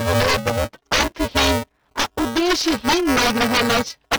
हमरा बहुत अर्थहीन आ उद्देश्यहीन लागि रहल अछि